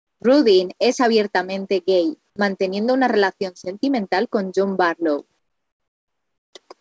Rudin es abiertamente gay, manteniendo una relación sentimental con John Barlow.